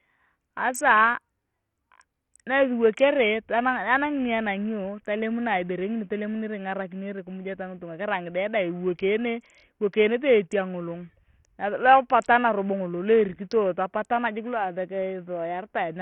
asa na ithuwokere tani enangi ni enangio tolemuna ibore ngini kiingarakinerekimujata ngitunga karai ngide dae iwekene iwekenete etyang ngolo lo epatana robo ngolo lo erikotae tapatana jik thek ithoyaritae